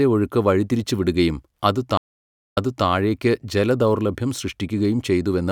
ഒഴുക്ക് വഴിതിരിച്ചുവിടുകയും അത് താഴേക്ക് ജലദൗർലഭ്യം സൃഷ്ടിക്കുകയും ചെയ്തുവെന്ന്